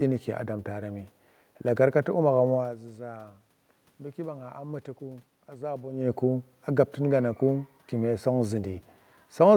dyine ke dabareni lagargatir bu magham wa zuza nduki banga a muti ku a za bonyeku kume song zunndii, song